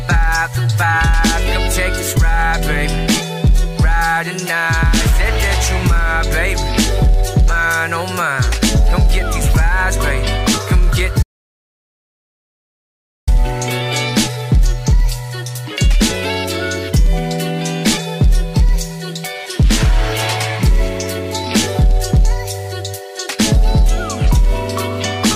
Vibe to vibe, come take this ride, baby. Ride and I said that you my baby mine, oh mine. Don't get these vibes, baby.